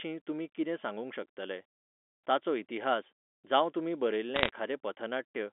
तुमी किदें सांगूंक शकतले? ताचो इतिहास, जावं तुमी बरयल्लें एखाद्रें पथनाट्य,